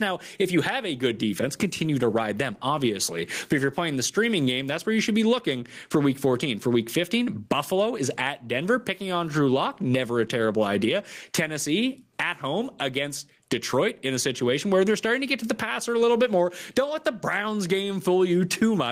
Now, if you have a good defense, continue to ride them, obviously. But if you're playing the streaming game, that's where you should be looking for week 14. For week 15, Buffalo is at Denver, picking on Drew Lock. never a terrible idea. Tennessee at home against Detroit in a situation where they're starting to get to the passer a little bit more. Don't let the Browns game fool you too much.